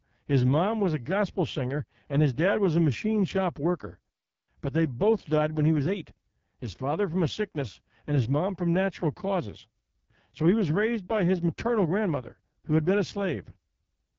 his mom was a gospel singer and his dad was a machine shop worker. But they both died when he was eight his father from a sickness and his mom from natural causes. So he was raised by his maternal grandmother, who had been a slave.